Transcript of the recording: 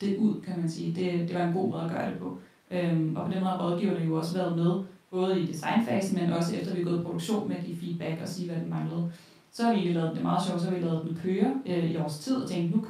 det ud, kan man sige, det, det var en god måde at gøre det på. Øhm, og på den måde har rådgiverne jo også været med, både i designfasen, men også efter vi er gået i produktion med at give feedback og sige, hvad den manglede. Så har vi egentlig lavet den, det er meget sjovt, så har vi lavet den køre øh, et års tid og tænkt, nu kører